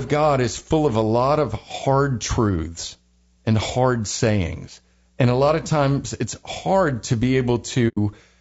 of God is full of a lot of hard truths and hard sayings. And a lot of times it's hard to be able to